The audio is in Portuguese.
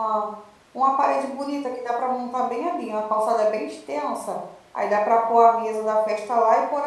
uma parede bonita que dá para montar bem ali, uma calçada bem extensa. Aí dá para pôr a mesa da festa lá e pôr